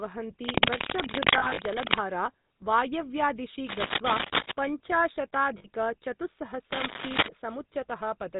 प्रवहन्ती वर्षभृता जलधारा वायव्यादिशि गत्वा पञ्चाशताधिकचतुस्सहस्रं फीट् समुच्चतः पतति